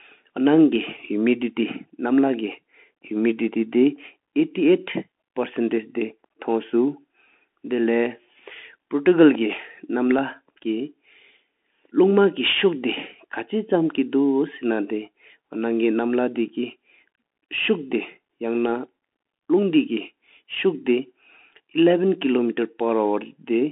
དེ་ལེཡགས་ཀེཌ་ནིངས་དང་སྟོང་པོ་ཤཱ་འོ་ཀཱལ་ཇིོ་སྐྱེ་འོ་ཡ་བྷིོ་ཙྲྀག་གིི་སྐོ་སྐྱེདྦོ་ཀྱུ་ནའི་ཏིའེ་ནིིོ་དོ་ཧོི་སྐི་འོ་འདོན་ནགྷམ་ཏོ་ཀྱེ་སྤ་ཏཇ་ཌཾོ་མི་ཤྲིཷསྙསྦྲཆི་ནམ་ཐང་བྲམས་དགེ་ཆ་ཡིཇ་ཡ་ནིཨཔ།